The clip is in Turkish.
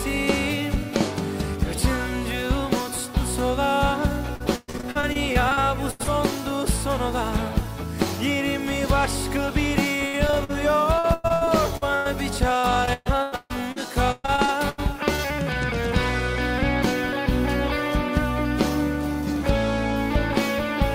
sonra Yerimi başka biri alıyor Bana bir çare hazır